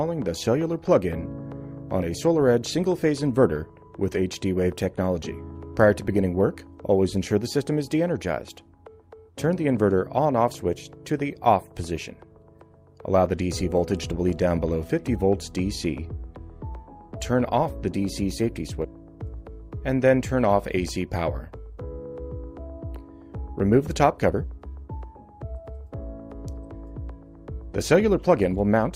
the cellular plug-in on a SolarEdge single-phase inverter with HD-Wave technology. Prior to beginning work, always ensure the system is de-energized. Turn the inverter on-off switch to the off position. Allow the DC voltage to bleed down below 50 volts DC. Turn off the DC safety switch, and then turn off AC power. Remove the top cover The cellular plugin will mount